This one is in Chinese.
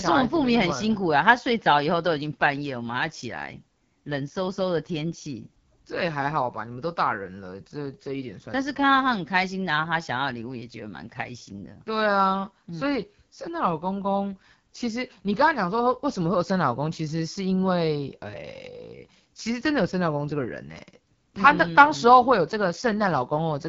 是我们父母很辛苦啊，他睡着以后都已经半夜，我们还起来，冷飕飕的天气。这也还好吧，你们都大人了，这这一点算。但是看到他很开心，拿到他想要的礼物，也觉得蛮开心的。对啊，所以圣诞老公公，其实你刚刚讲说为什么会有圣诞老公，其实是因为，呃，其实真的有圣诞老公这个人呢。他那当时候会有这个圣诞老公公这